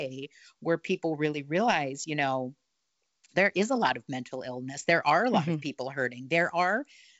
where people really realize, you know, there is a lot of mental illness there are a lot mm-hmm. of people hurting there are